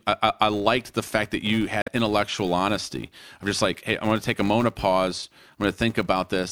I, I, liked the fact that you had that intellectual honesty. I'm just like, hey, I'm going to take a moment pause. I'm going to think about this,